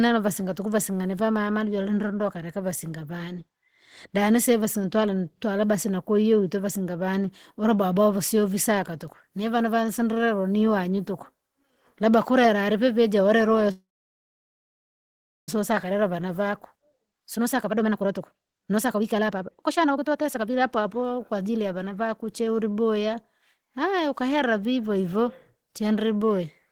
navasinga tuku vasinga niva mama jule indrondoka lika vasinga vane, danise vasi ntwale ntwara basi nakwahiyo utwa vasinga vane ula bwabwa uvisio visaka tuku, nivana vansandre uniwanyi tuku, labda kulela alivivija ulelue sosaka lila vana vako. Sinosaka vadome na kura tuku, nosaka wikale hapahapa, koshana ukuti wateseka vila apoapo kwajili ya wana vako uche uliboya, ukahela vivohivo chendera uboye.